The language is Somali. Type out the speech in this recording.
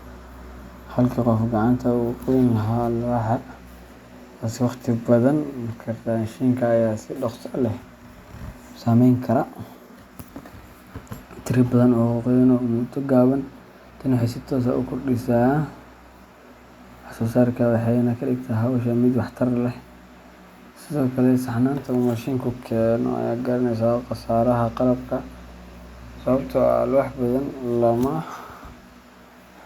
Halkii qofku gacanta uga goyn lahaa alwaaxda, taasoo waqti badan qaadan karta, mishiinka ayaa si dhaqso leh u sameyn kara tiro badan oo goyn ah muddo gaaban. Tani waxay si toos ah u kordhisaa wax-soo-saarka, waxayna ka dhigtaa hawsha mid waxtar leh. Sidoo kale, saxnaanta uu mishiinku keeno ayaa yaraynaysa khasaaraha qalabka, sababtoo ah alwaax badan lama